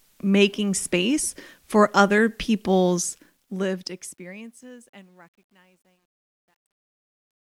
making space for other people's lived experiences and recognizing that some things that